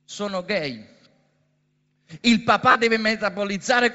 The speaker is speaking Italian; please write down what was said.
sono gay, il papà deve metabolizzare